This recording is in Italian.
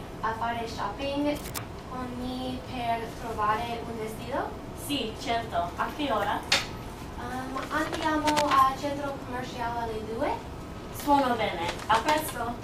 a fare shopping con me per trovare un vestito? Sì, certo. A che ora? Um, andiamo a cercare conosciamo alle 2? Suono bene. A presto.